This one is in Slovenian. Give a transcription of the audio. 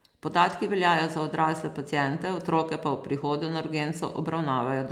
Podatki veljajo za odrasle paciente, otroke pa ob prihodu na urgenco obravnavajo